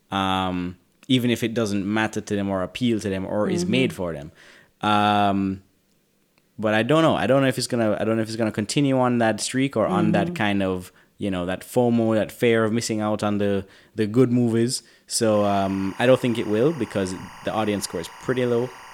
um, even if it doesn't matter to them or appeal to them or mm-hmm. is made for them. Um, but I don't know. I don't know if it's gonna. I don't know if it's gonna continue on that streak or on mm-hmm. that kind of you know that FOMO, that fear of missing out on the the good movies. So um, I don't think it will because the audience score is pretty low